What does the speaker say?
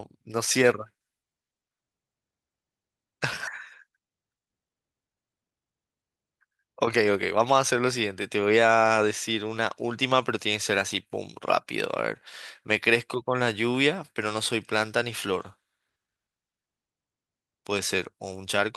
no cierra. Ok, ok, vamos a hacer lo siguiente. Te voy a decir una última, pero tiene que ser así, pum, rápido. A ver, me crezco con la lluvia, pero no soy planta ni flor. Puede ser o un charco,